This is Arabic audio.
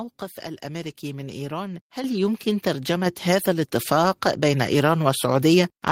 الموقف الأمريكي من إيران هل يمكن ترجمة هذا الاتفاق بين إيران والسعودية